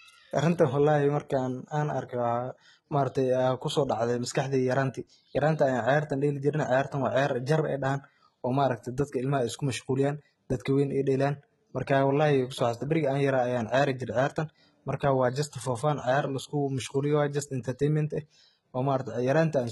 Arintan wlhi markan an arka aya maskaxdeyda kusodacde yaranti ayan ciyartan dheli jirne, ciyartan wa ciyar ey jaar ey dahan oo maaragte dadka iskumashquliyan dadka ween ey dheelan marka wlhi an kusoxasuste berigi an yara ayan ciyari jire ciyartan wana just for fun oo laiskumashquliyo just entertainment oo maaragte yaranti an